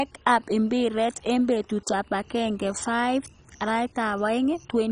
ap mpiret eng petut ap agenge 5,02,2018.